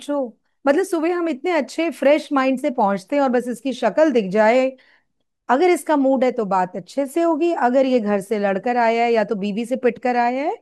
पूछो मतलब सुबह हम इतने अच्छे फ्रेश माइंड से पहुंचते हैं और बस इसकी शक्ल दिख जाए अगर इसका मूड है तो बात अच्छे से होगी अगर ये घर से लड़कर आया है या तो बीवी से पिट कर आया है